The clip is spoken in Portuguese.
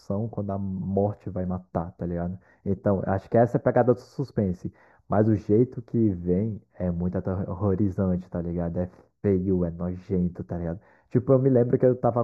noção quando a morte vai matar, tá ligado? Então, acho que essa é a pegada do suspense. Mas o jeito que vem é muito aterrorizante, tá ligado? É feio, é nojento, tá ligado? Tipo, eu me lembro que eu tava